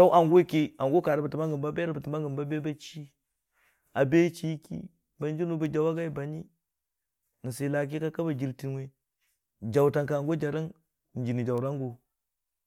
taʊ hangʊ ki, ba berə bəttəm bagəm ba be rə bəttəm bagəm ba berə bəttəm bagəm ba be ba chii, a chii ki hanju nʊ bə jaʊ wa gai ban banyi rə sɨla ki ka kabi a jɨrtəngwe. Jaʊtang ka hangʊ jarə nijɨnii jaʊrangʊ,